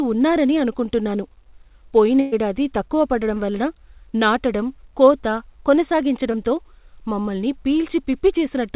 ఉన్నారని అనుకుంటున్నాను. పోయిన ఏడాది తక్కువ పడడం వలన నాటడం, కోత, కొనసాగించడంతో మమ్మల్ని పీల్చిపిప్పి చేసినట్టు